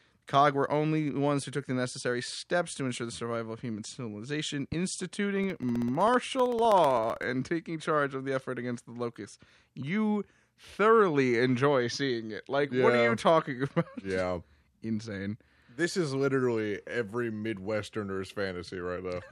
Cog were only ones who took the necessary steps to ensure the survival of human civilization, instituting martial law and taking charge of the effort against the locusts. You thoroughly enjoy seeing it. Like, yeah. what are you talking about? Yeah. Insane. This is literally every Midwesterner's fantasy right now.